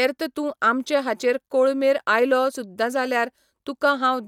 शेर्त तूं आमचे हाचेर कोळमेर आयलो सुद्दां जाल्यार तुका हांव